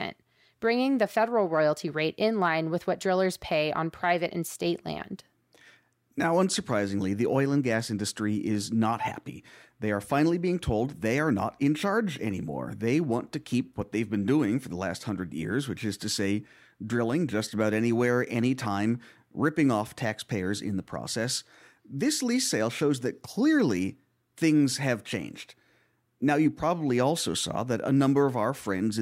bringing the federal royalty rate in line with what drillers pay on private and state land. Now, unsurprisingly, the oil and gas industry is not happy. They are finally being told they are not in charge anymore. They want to keep what they've been doing for the last hundred years, which is to say, drilling just about anywhere, anytime, ripping off taxpayers in the process. This lease sale shows that clearly things have changed. Now, you probably also saw that a number of our friends